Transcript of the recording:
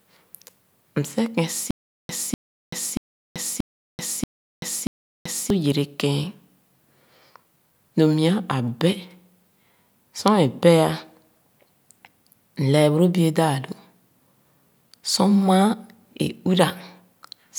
m’sikēn si yere kēn. Lo mia ā bɛ. Sor é bɛ ā, m’lɛɛ boro bie daa-lu. Sor maa é uwira,